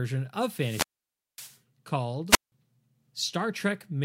version of called Star Trek